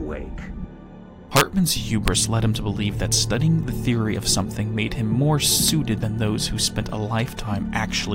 Wake. Hartman's hubris led him to believe that studying the theory of something made him more suited than those who spent a lifetime actually